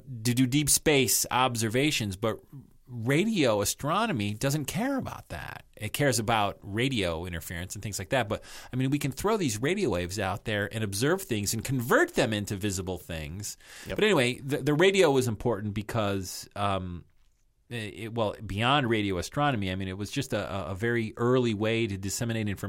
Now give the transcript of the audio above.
to do deep space observations, but radio astronomy doesn't care about that. It cares about radio interference and things like that. But I mean, we can throw these radio waves out there and observe things and convert them into visible things. Yep. But anyway, the, the, radio was important because um, uh, it, well, beyond radio astronomy, I mean, it was just a, a, very early way to disseminate